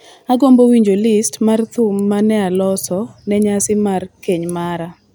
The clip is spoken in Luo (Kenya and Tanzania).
Agombo winjo list mar thum ma ne aloso ne nyasi mar keny mara